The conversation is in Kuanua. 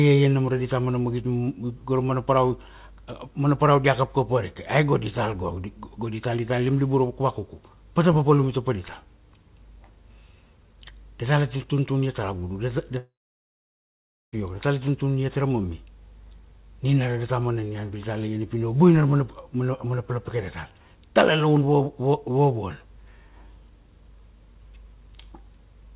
iaian nam ra adita mana magit gora mana parau mana parau dita kapkap varike ai go dital go dital go dita liblibur wakuku pata papalum i topa dital. ditala tia tuntun iat ra vudu, datala tapiok, datala ti tuntun iat ra mami, nina ra adata mana nian pi datala ian ia pi na waboina pa ra mana palapake datal. datala laun wa wa wavuan.